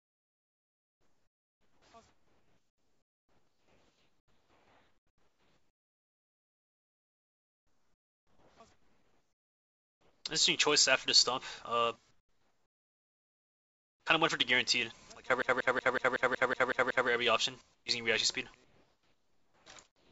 Westballz can take this. It'll it'll change the entire dynamic of this game. Interesting choice after the stump. Uh, kind of went for the guaranteed, like cover every option using reaction speed.